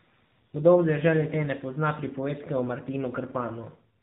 Kdo v deželi tej ne pozna pripovedke o Martinu Krpanu?